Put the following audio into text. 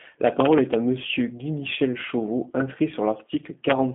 La parole est à Monsieur Guy-Michel Chauveau, inscrit sur l’article quarante-six